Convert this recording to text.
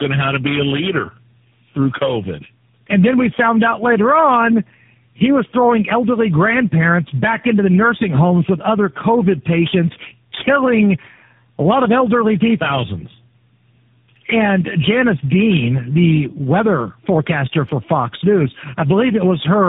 on how to be a leader through COVID. And then we found out later on he was throwing elderly grandparents back into the nursing homes with other COVID patients, killing a lot of elderly people. Thousands. And Janice Dean, the weather forecaster for Fox News, I believe it was her